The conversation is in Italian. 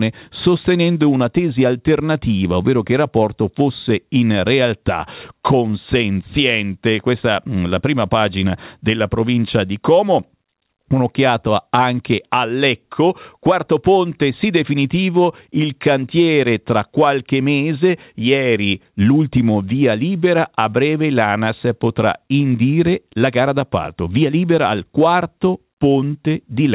sostenendo una tesi alternativa, ovvero che il rapporto fosse in realtà consenziente. Questa è mm, la prima pagina della provincia di Como un'occhiata anche a Lecco. Quarto ponte, sì definitivo, il cantiere tra qualche mese. Ieri l'ultimo via libera, a breve l'ANAS potrà indire la gara d'appalto. Via libera al quarto ponte di